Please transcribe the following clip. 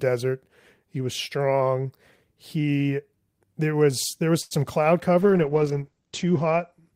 desert he was strong he there was there was some cloud cover and it wasn't too hot